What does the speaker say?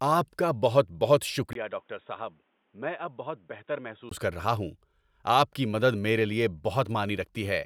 آپ کا بہت بہت شکریہ ڈاکٹر صاحب! میں اب بہت بہتر محسوس کر رہا ہوں۔ آپ کی مدد میرے لیے بہت معنی رکھتی ہے۔